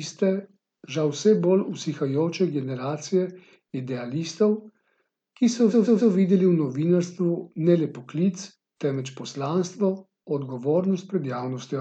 tiste, žal vse bolj usihajoče generacije idealistov, ki so videli v novinarstvu ne le poklic, temveč poslanstvo, odgovornost pred javnostjo.